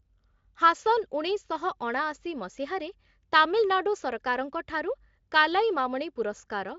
ହାସନ୍‌ ଉଣେଇଶଶହ ଅଣାଅଶୀ ମସିହାରେ ତାମିଲନାଡ଼ୁ ସରକାରଙ୍କ ଠାରୁ କାଲାଇମାମଣି ପୁରସ୍କାର